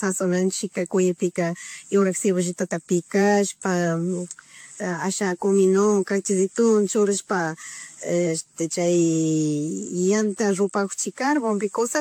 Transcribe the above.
zasonanchika cuyepika yurak cebollitata picashpa asha cominuwan, cachillituwan churashpa chay yanta rupakguk chi carbonpi cushash